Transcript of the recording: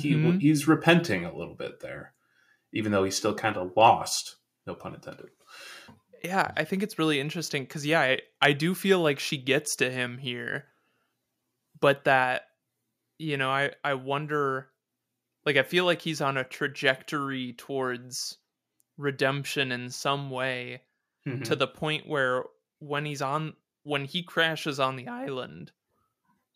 he he's repenting a little bit there, even though he's still kind of lost. No pun intended. Yeah, I think it's really interesting because yeah, I, I do feel like she gets to him here, but that you know I I wonder, like I feel like he's on a trajectory towards redemption in some way, mm-hmm. to the point where when he's on when he crashes on the island,